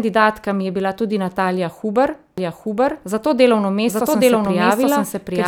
kandidatkami je bila tudi Natalija Huber: "Za to delovno mesto sem se prijavila, ker